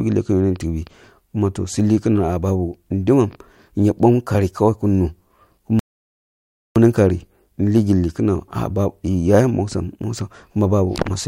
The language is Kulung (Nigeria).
gilleh kín yu tikbi kuma toh su li kina babu ehu dinam ya bomb kari kawai kin nu kuma ni kari reh bin li gilli kina ah ah bin li gilli kina yaya nbongsam nbongsam kuma ya kusu